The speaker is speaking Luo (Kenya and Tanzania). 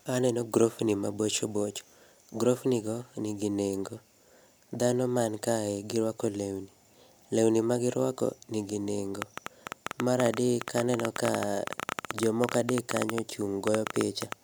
aneno grofni mabocho bocho, grofnigo, nigi nengo. Dhano man kae girwako lewni, lewni ma girwako, nigi nengo. Mar adek, aneno ka jomoko adek kanyo ochung' goyo picha,